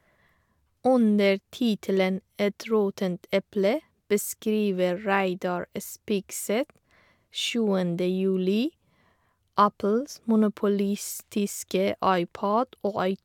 Under tittelen «Et råttent eple» beskriver Reidar Spigseth 7. juli Apples monopolistiske iPod- og